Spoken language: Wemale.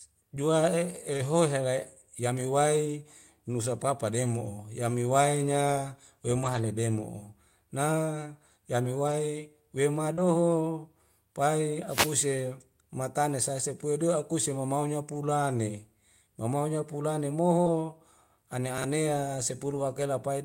jua'e ehoi ha'e yami wae nusa papa demo'o yami wainya weimaha leodemo na yami wae wema doho pae akuse matane sae sepue duwe akue semau maunya pulane mau mau nya pulane moho ane anea sepulu wakela pae